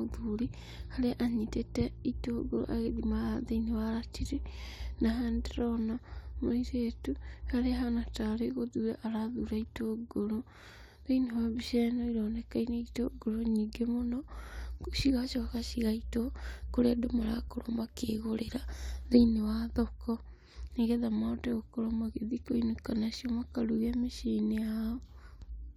mũthuri, harĩa anyitĩte itũngũrũ agĩthimaga thĩiniĩ wa ratiri, na haha nĩ ndĩrona mũirĩtu, harĩa ahana ta arĩ gũthura arathura itũngũrũ. Thĩiniĩ wa mbica ĩno, ĩroneka nĩ itũngũrũ nyingĩ mũno, cigacoka cigaitwo kũrĩa andũ marakorwo makĩĩgũrĩra thĩiniĩ wa thoko, nĩ getha mahote gũkorwo magĩthiĩ kũinũka nacio makaruge mĩciĩ-inĩ yao.